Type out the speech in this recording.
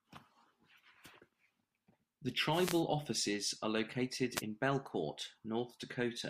The tribal offices are located in Belcourt, North Dakota.